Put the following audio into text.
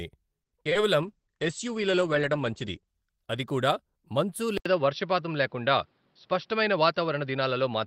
కేవలం ఎస్యూవిలలో వెళ్ళడం మంచిది, అది కూడా మంచు లేదా వర్షపాతం లేకుండా స్పష్టమైన వాతావరణ దినాలలో మాత్రమే.